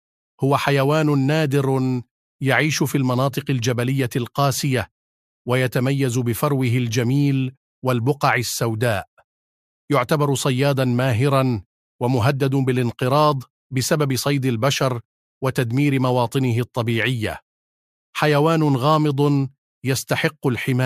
هو حيوان نادر يعيش في المناطق الجبلية القاسية ويتميز بفروه الجميل والبقع السوداء يعتبر صيادا ماهرا ومهدد بالانقراض بسبب صيد البشر وتدمير مواطنه الطبيعية حيوان غامض يستحق الحماية